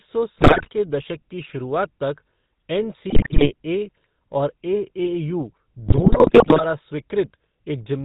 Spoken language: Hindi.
सौ साठ के दशक की शुरुआत तक एनसीएए और एएयू दोनों के द्वारा स्वीकृत एक